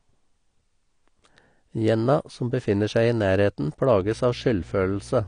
Jenna, som befinner seg i nærheten, plages av skyldfølelse.